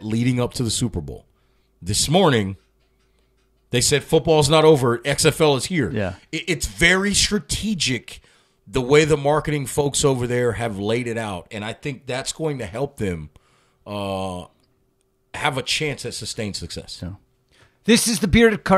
leading up to the Super Bowl. This morning, they said football's not over. XFL is here. Yeah. It, it's very strategic the way the marketing folks over there have laid it out, and I think that's going to help them uh, have a chance at sustained success. Yeah. This is the Bearded